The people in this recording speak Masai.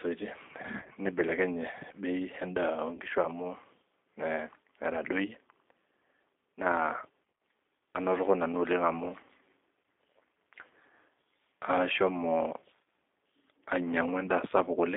otulusoitie nibelekenye bei endaa onkishu amu etadoyie naa anotoko nanu oleng amu aashomo ainyiang'u endaa sapuk oleng